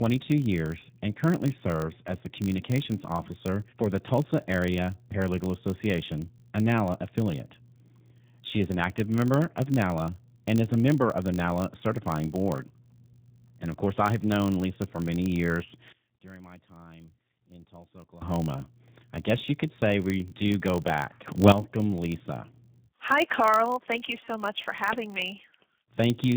22 years and currently serves as the communications officer for the Tulsa Area Paralegal Association, a NALA affiliate. She is an active member of NALA and is a member of the NALA certifying board. And of course, I have known Lisa for many years during my time in Tulsa, Oklahoma. I guess you could say we do go back. Welcome, Lisa. Hi, Carl. Thank you so much for having me. Thank you